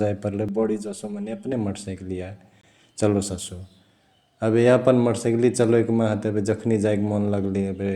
जाए पर्ले बढी जसो मने यपने मटरसैकिलिया चलोससु । एबे यापन मटरसैकिलिया चलोइक माहा त एबे जखनी जाइके मन लगले एबे